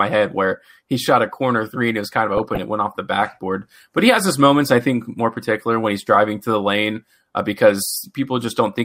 my head where he shot a corner three and it was kind of open. It went off the backboard. But he has his moments, I think, more particular when he's driving to the lane uh, because people just don't think